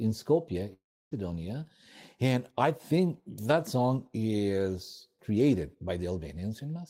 in Skopje Macedonia, and I think that song is created by the Albanians in